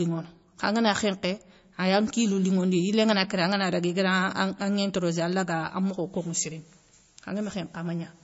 linŋono. Kha angana khénkhé, aya nkilou linŋondini yilé ngana kéré angana igana an ŋétérosé alaga mokho konŋo sirinŋa, anguémi khénkhé amagna.